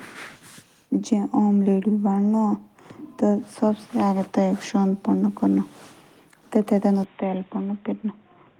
जो ओमलेट बाय ए। तेतुक बदनक आगे शिंदे ची। टी आगे तेतु दो तेल पेरनो । तबे प्याज पेरने।